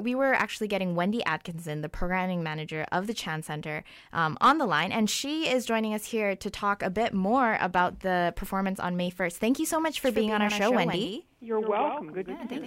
we were actually getting Wendy Atkinson, the programming manager of the Chan Center, um, on the line, and she is joining us here to talk a bit more about the performance on May 1st. Thank you so much for being on our show, Wendy. You're welcome. Good yeah, thank